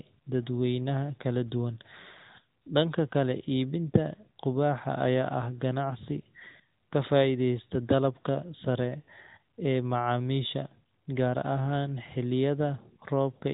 dadweynaha kala duwan. Dhanka kale, iibinta qubaaxa ayaa ah ganacsi ka faa'iideysta dalabka sare ee macaamiisha, gaar ahaan xilliyada roobka